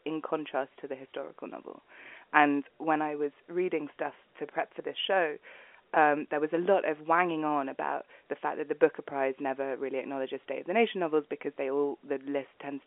in contrast to the historical novel. And when I was reading stuff to prep for this show, um, there was a lot of wanging on about the fact that the Booker Prize never really acknowledges State of the Nation novels because they all the list tends